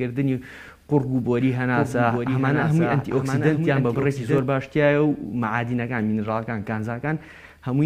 پێکردنی قڕگ و بۆری هەناسە هەمانە هەمووی ئەنتی ئۆکسیدنتیان بە بڕێکی زۆر باشتیایە و معادینەکان مینراڵەکان کانزاکان هەمووی